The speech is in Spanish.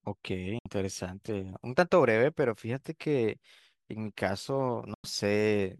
Ok, interesante. Un tanto breve, pero fíjate que en mi caso, no sé,